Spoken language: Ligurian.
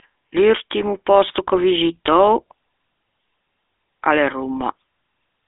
L'urtimo pòsto ch'ò vixitou a l'é Romma